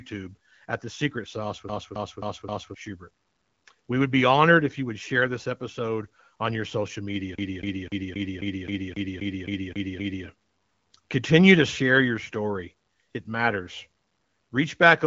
YouTube at The Secret Sauce with Schubert. We would be honored if you would share this episode on your social media. Continue to share your story, it matters. Reach back